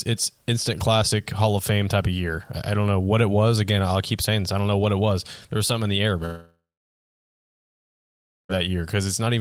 it's instant classic Hall of Fame type of year. I, I don't know what it was. Again, I'll keep saying this. I don't know what it was. There was something in the air, bro. that year because it's not even